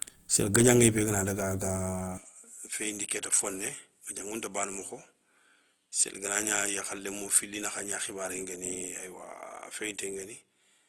Séli guédiaŋé bé gana daga aga féyindi kéta foné guédiaŋou nta bana mokho, séli ganagna yeukha lémou fili khibaré gna guéni eywa a féyinté nguéni,